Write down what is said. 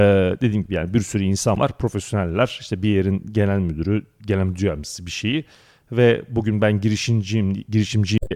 dediğim gibi yani bir sürü insan var. Profesyoneller işte bir yerin genel müdürü, genel müdür bir şeyi ve bugün ben girişimciyim, girişimciyim